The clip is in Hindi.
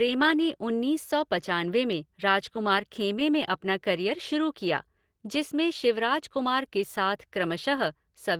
प्रेमा ने उन्नीस सौ पचानवे में राजकुमार खेमे में अपना करियर शुरू किया, जिसमें शिवराजकुमार के साथ क्रमशः